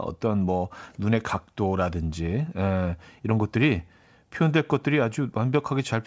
어떤 뭐 눈의 각도라든지 예, 이런 것들이 표현될 것들이 아주 완벽하게 잘